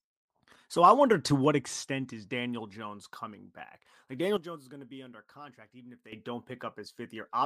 So I wonder to what extent is Daniel Jones coming back? Like Daniel Jones is going to be under contract even if they don't pick up his fifth year